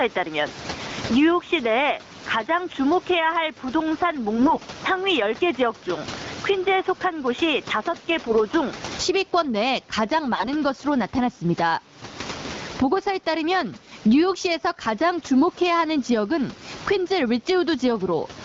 따르면 뉴욕시 내에 가장 주목해야 할 부동산 목록 상위 10개 지역 중 퀸즈에 속한 곳이 5개 보로 중 10위권 내에 가장 많은 것으로 나타났습니다. 보고서에 따르면 뉴욕시에서 가장 주목해야 하는 지역은 퀸즈 리치우드 지역으로